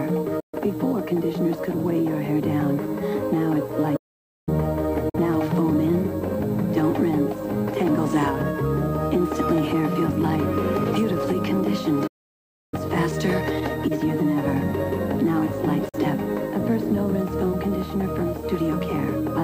Before, conditioners could weigh your hair down. Now it's Light Now foam in, don't rinse, tangles out. Instantly hair feels light, beautifully conditioned. it's faster, easier than ever.